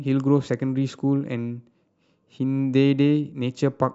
Hillgrove Secondary School and Hindhede Nature Park